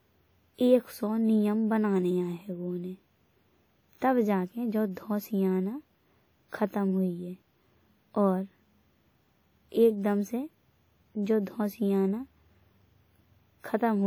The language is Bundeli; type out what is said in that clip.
एक सो नियम बनाने आयेहगो उन्हे। तब जाके जो धौसियाना खत्म हुइये। और एक दम से जो धौसियाना खत्म